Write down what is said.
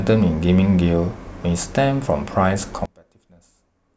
in gaming gear may stem from price competitiveness